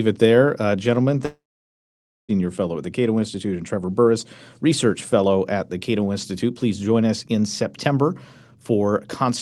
it there. Uh, gentlemen, Senior Fellow at the Cato Institute, and Trevor Burrus, Research Fellow at the Cato Institute. Please join us in September for